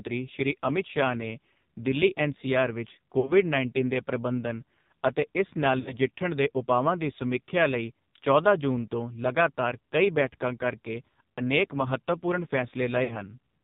ਮੰਤਰੀ ਸ਼੍ਰੀ ਅਮਿਤ ਸ਼ਾਹ ਨੇ ਦਿੱਲੀ ਐੱਨਸੀਆਰ ਵਿੱਚ ਕੋਵਿਡ ਨਾਇੰਟੀਨ ਦੇ ਪ੍ਰਬੰਧਨ ਅਤੇ ਇਸ ਨਾਲ ਨਜਿੱਠਣ ਦੇ ਉਪਾਵਾਂ ਦੀ ਸਮੀਖਿਆ ਲਈ ਚੌਦਾਂ ਜੂਨ ਤੋਂ ਲਗਾਤਾਰ ਕਈ ਬੈਠਕਾਂ ਕਰ ਕੇ ਅਨੇਕ ਮਹੱਤਵਪੂਰਨ ਫ਼ੈਸਲੇ ਲਏ